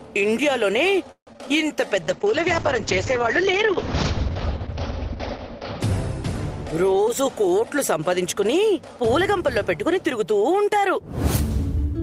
ఇండియాలోనే ఇంత పెద్ద పూల వ్యాపారం చేసేవాళ్ళు లేరు రోజు కోట్లు సంపాదించుకుని పూల గంపల్లో పెట్టుకుని తిరుగుతూ ఉంటారు